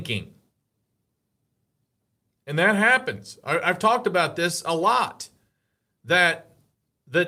and that happens. I, I've talked about this a lot. That the